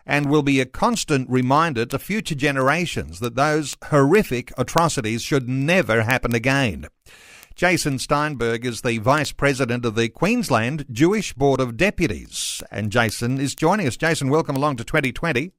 and will be a constant reminder to future generations that those horrific atrocities should never happen again. Jason Steinberg is the Vice President of the Queensland Jewish Board of Deputies, and Jason is joining us. Jason, welcome along to 2020.